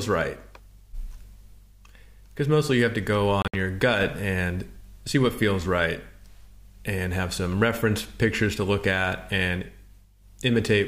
right. Because mostly you have to go on your gut and see what feels right and have some reference pictures to look at and imitate